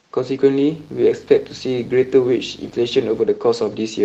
consequently we expect to see greater wage inflation over the course of this